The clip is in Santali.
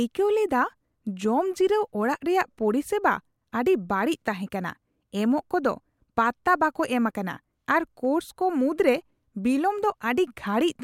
ᱟᱹᱭᱠᱟᱹᱣ ᱞᱮᱫᱟ ᱡᱚᱢ ᱡᱤᱨᱟᱹᱣ ᱚᱲᱟᱜ ᱨᱮᱭᱟᱜ ᱯᱚᱨᱤᱥᱮᱵᱟ ᱟᱹᱰᱤ ᱵᱟᱹᱲᱤᱡ ᱛᱟᱦᱮᱸ ᱠᱟᱱᱟ ᱾ ᱮᱢᱚᱜ ᱠᱚᱫᱚ ᱯᱟᱛᱛᱟ ᱵᱟᱠᱚ ᱮᱢ ᱟᱠᱟᱱᱟ ᱟᱨ ᱠᱳᱨᱥ ᱠᱚ ᱢᱩᱫᱽᱨᱮ ᱵᱤᱞᱚᱢ ᱫᱚ ᱟᱹᱰᱤ ᱜᱷᱟᱹᱲᱤᱡ